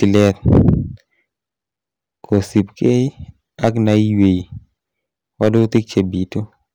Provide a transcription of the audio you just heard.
tilet, kosiibge ak neiywei waluutik chebitu.